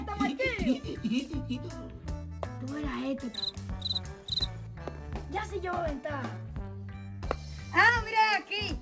Marquillo! tú eras este, pues Ya se llevó ventaja. ¡Ah, mira aquí!